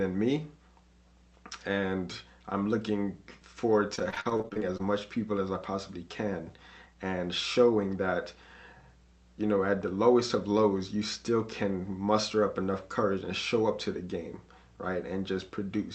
than me. And I'm looking forward to helping as much people as I possibly can and showing that, you know, at the lowest of lows, you still can muster up enough courage and show up to the game, right? And just produce